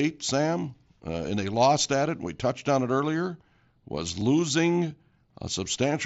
Sam, and they lost at it, we touched on it earlier, was losing a substantial